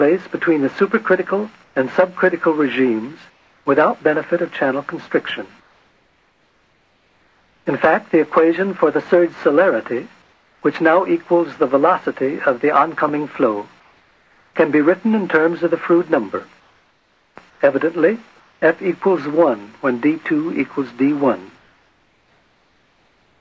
place between the supercritical and subcritical regimes without benefit of channel constriction. In fact, the equation for the surge celerity, which now equals the velocity of the oncoming flow, can be written in terms of the Froude number. Evidently, F equals 1 when D2 equals D1.